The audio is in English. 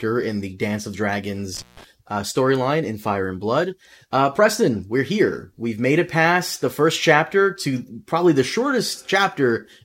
in the Dance of Dragons uh, storyline in Fire and Blood. Uh, Preston, we're here. We've made it past the first chapter to probably the shortest chapter